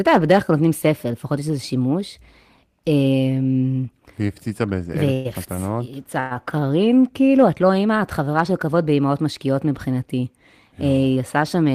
יודע, בדרך כלל נותנים ספר, לפחות יש לזה שימוש. אמ, והיא הפציצה באיזה אלף חתנות. והיא הפציצה. קרין, כאילו, את לא אימא, את חברה של כבוד באימהות משקיעות מבחינתי. היא עשה שם, אה,